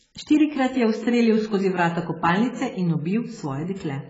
Štirikrat je ustrelil skozi vrata kopalnice in ubil svoje dekle.